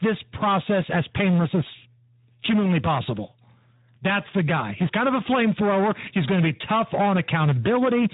this process as painless as humanly possible. That's the guy. He's kind of a flamethrower. He's going to be tough on accountability.